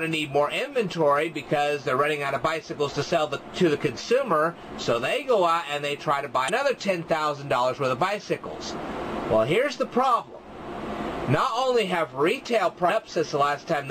to need more inventory because they're running out of bicycles to sell the, to the consumer. So they go out and they try to buy another $10,000 worth of bicycles. Well, here's the problem. Not only have retail prices up since the last time